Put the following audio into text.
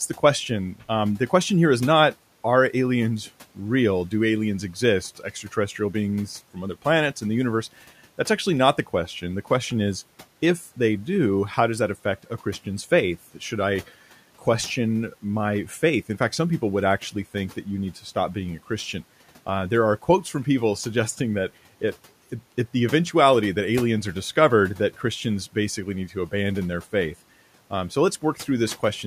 the question. Um, the question here is not are aliens real? Do aliens exist? Extraterrestrial beings from other planets in the universe? That's actually not the question. The question is if they do, how does that affect a Christian's faith? Should I question my faith? In fact, some people would actually think that you need to stop being a Christian. Uh, there are quotes from people suggesting that it it, it, the eventuality that aliens are discovered, that Christians basically need to abandon their faith. Um, so let's work through this question